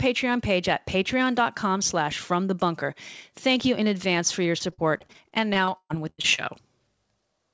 Patreon page at patreon.com slash from the bunker. Thank you in advance for your support. And now on with the show